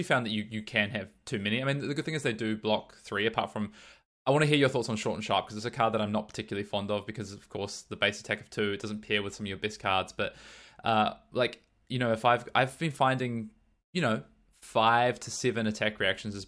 found that you, you can have too many. I mean, the good thing is they do block three, apart from. I want to hear your thoughts on short and sharp because it's a card that I'm not particularly fond of because, of course, the base attack of two, it doesn't pair with some of your best cards. But, uh, like, you know, if I've I've been finding, you know, five to seven attack reactions has